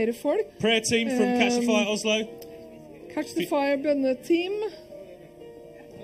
folk. Prayer team from um, Catch the Fire ehm, Oslo. Catch the Fire team.